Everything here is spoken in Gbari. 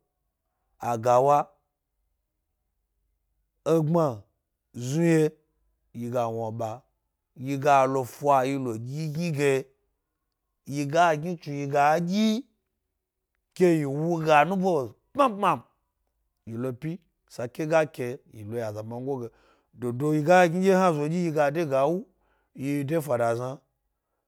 agawa egbma, znuge yi ga wna ɓa yi ga lo fa yi ledyi gni ge yi ga gni tsu yi ga ɗyi ke yi wuga nuɓo bmani-bmam yi lo pi, sake ga ke yi lo yi azamango ge, dodo yi ga egni ɛye hna ɗyi yi ga de gawu yde fada zna,